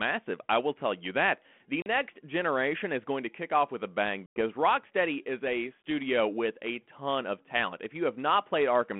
massive, I will tell you that. The next generation is going to kick off with a bang because Rocksteady is a studio with a ton of talent. If you have not played Arkham